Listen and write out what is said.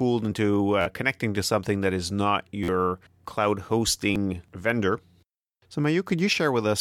fooled into uh, connecting to something that is not your cloud hosting vendor. So, Mayu, could you share with us